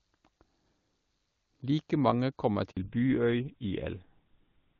Like mange kommer til Buøy IL.